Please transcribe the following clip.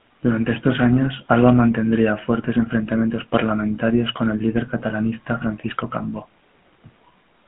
Durante estos años Alba mantendría fuertes enfrentamientos parlamentarios con el líder catalanista Francisco Cambó.